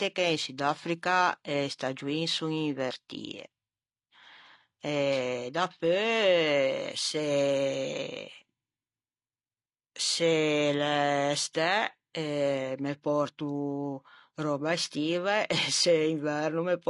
che in Sudafrica e stagioin son invertie e dapeu se se l'é stæ me pòrto röba estiva e se l'é inverno me